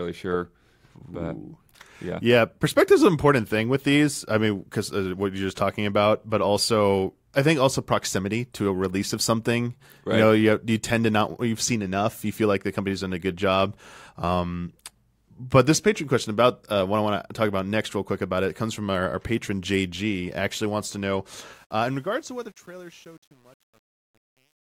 sure, but. Ooh. Yeah. yeah, is an important thing with these. I mean, because uh, what you're just talking about, but also I think also proximity to a release of something. Right. You know, you, you tend to not you've seen enough. You feel like the company's done a good job. Um, but this patron question about uh, what I want to talk about next, real quick about it, it comes from our, our, patron JG. Actually, wants to know uh, in regards to whether trailers show too much of the game